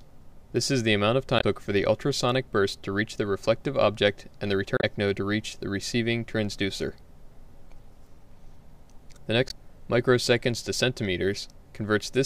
This is the amount of time took for the ultrasonic burst to reach the reflective object and the returning echo to reach the receiving transducer. The next microseconds to centimeters, converts this